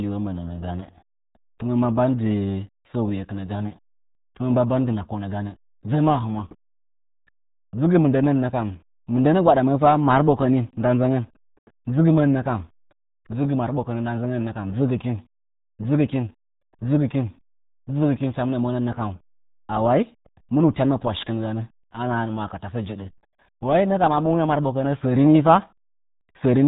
liwomə nəanə tɨmə mba bandɨ sə wuyekɨnə, tɨmə mba bandɨ nako ganə, dzəmə a humwa. Dzɨgɨ mɨndənən nə kam, mɨndənə gwaɗamə fa marɓokənii nda nzəngən. Dzɨgɨ marɓokənə nda nzəngən nə kam, dzɨgɨkin, dzɨgɨkin, dzɨgɨkin, dzɨgɨkin, hɨcha mɨnə monən, a wayi, minuu tyanɨmə pwashkɨn ganə anahanmə aka tasə jeɗə. Wai nə kam ma ka marɓokənə səri nii fa sərinii